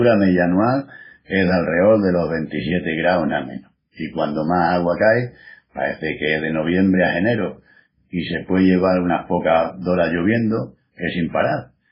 meya anual es d'alreol delos ventissietigraus, na menus. I quandu más augua cai paeci que es de noviembri a jeneru i se puei lleval unas pocas d'oras lloviendu en sin paral.